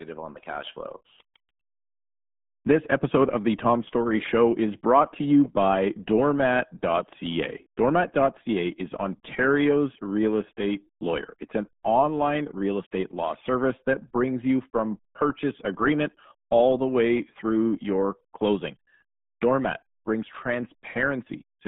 negative on the cash flow. This episode of the Tom Storey Show is brought to you by doormat.ca. Doormat.ca is Ontario's real estate lawyer. It's an online real estate law service that brings you from purchase agreement all the way through your closing. Doormat brings transparency,